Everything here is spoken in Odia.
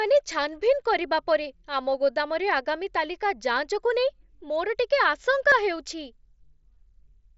ଛାନ୍‌ଭିନ୍ କରିବା ପରେ ଆମ ଗୋଦାମରେ ଆଗାମୀ ତାଲିକା ଯାଞ୍ଚକୁ ନେଇ ମୋର ଟିକେ ଆଶଙ୍କା ହେଉଛି।